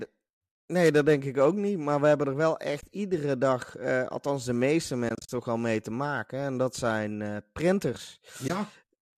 Nee, dat denk ik ook niet. Maar we hebben er wel echt iedere dag, eh, althans de meeste mensen, toch al mee te maken. En dat zijn eh, printers. Ja.